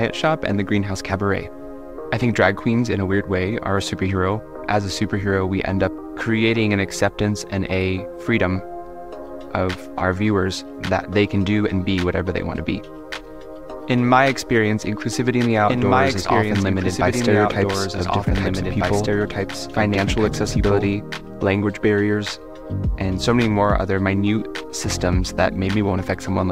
Plant Shop and the Greenhouse Cabaret. I think drag queens, in a weird way, are a superhero. As a superhero, we end up creating an acceptance and a freedom of our viewers that they can do and be whatever they want to be. In my experience, inclusivity in the outdoors is often limited by stereotypes of different types of people, financial accessibility, language barriers, and so many more other minute systems that maybe won't affect someone